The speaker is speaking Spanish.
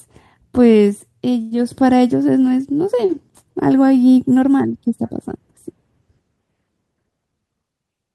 pues ellos, para ellos es, no es, no sé, algo ahí normal que está pasando.